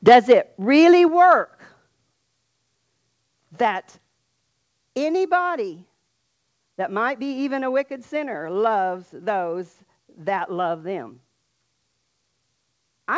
Does it really work that anybody that might be even a wicked sinner loves those that love them? I